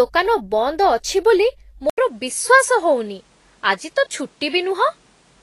ଦୋକାନ ବନ୍ଦ ଅଛି ବୋଲି ମୋର ବିଶ୍ଵାସ ହଉନି! ଆଜି ତ ଛୁଟି ବି ନୁହଁ!